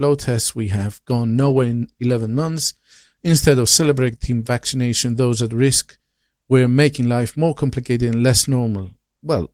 flow tests. We have gone nowhere in 11 months. Instead of celebrating vaccination, those at risk, we're making life more complicated and less normal. Well,